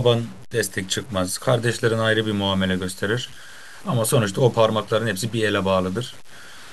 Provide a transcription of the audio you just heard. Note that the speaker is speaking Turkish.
baban destek çıkmaz, kardeşlerin ayrı bir muamele gösterir. Ama sonuçta o parmakların hepsi bir ele bağlıdır.